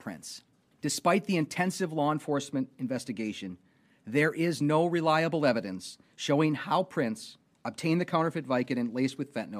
Prince? Despite the intensive law enforcement investigation, there is no reliable evidence showing how Prince obtained the counterfeit Vicodin laced with fentanyl